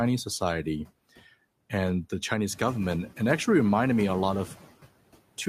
Chinese society and the Chinese government, and actually reminded me a lot of two